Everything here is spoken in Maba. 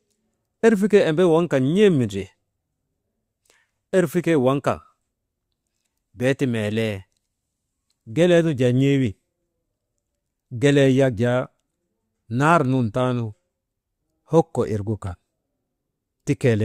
erfikee embee waŋ kan n̰em mendri erfikee waŋ kan beeti melee, gelee nu jaa n̰ee wiŋ, Gelee yak jaa nahar nun taanu hoko, irgu ka ti keele